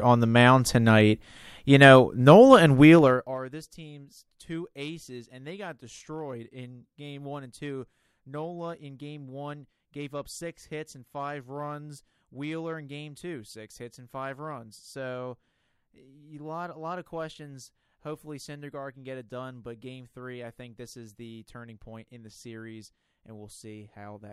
on the mound tonight. You know, Nola and Wheeler are this team's two aces, and they got destroyed in game one and two. Nola in game one gave up six hits and five runs. Wheeler in game two, six hits and five runs. So a lot, a lot of questions. Hopefully, Syndergaard can get it done. But game three, I think this is the turning point in the series, and we'll see how that